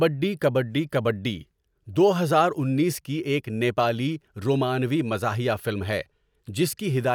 کبڈی کبڈی کبڈی دو ہزار انیس کی ایک نیپالی رومانوی مزاحیہ فلم ہے جس کی